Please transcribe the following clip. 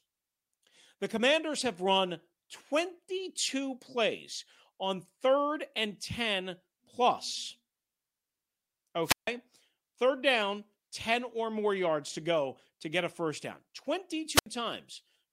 the commanders have run 22 plays on third and 10 plus. Okay. Third down, 10 or more yards to go to get a first down. 22 times.